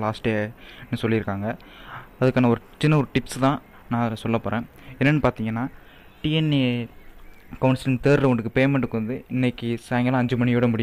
last சொல்லியிருக்காங்க அதுக்கான ஒரு சின்ன ஒரு டிப்ஸ் தான் நான் சொல்ல போகிறேன் என்னென்னு பார்த்தீங்கன்னா டிஎன்ஏ கவுன்சிலிங் தேர்ட் ரவுண்டுக்கு பேமெண்ட்டுக்கு வந்து இன்றைக்கி சாயங்காலம் அஞ்சு மணியோட முடிய